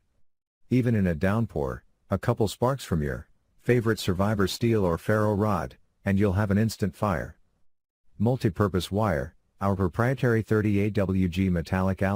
Even in a downpour, a couple sparks from your favorite survivor steel or ferro rod, and you'll have an instant fire. Multipurpose wire, our proprietary 30AWG metallic